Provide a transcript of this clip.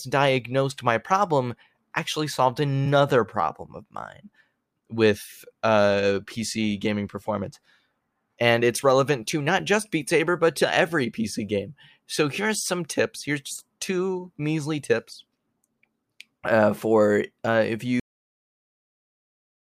misdiagnosed my problem actually solved another problem of mine with uh, PC gaming performance. And it's relevant to not just Beat Saber, but to every PC game. So here's some tips. Here's just two measly tips uh, for uh, if you